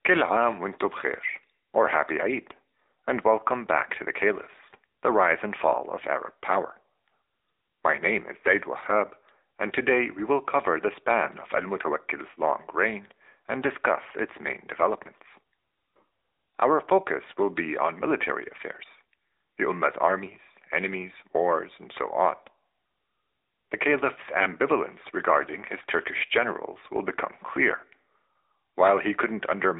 كل عام وانتم بخير or happy Eid and welcome back to the Caliphs, the rise and fall of Arab power. My name is Zaid Wahab and today we will cover the span of Al-Mutawakkil's long reign and discuss its main developments. Our focus will be on military affairs, the Ummah's armies, enemies, wars, and so on. The Caliph's ambivalence regarding his Turkish generals will become clear while he couldn't undermine